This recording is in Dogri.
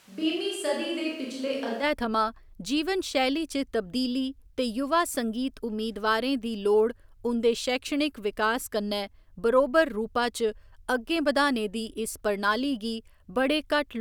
बीह्‌मीं सदी दे पिछले अद्धै थमां, जीवन शैली च तब्दीली ते युवा संगीत उम्मीदवारें दी लोड़ उं'दे शैक्षणिक विकास कन्नै बरोबर रूपा च अग्गें बधाने दी इस प्रणाली गी बड़े घट्ट